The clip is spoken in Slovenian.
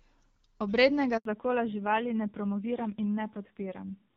Obrednega zakola živali ne promoviram in ne podpiram.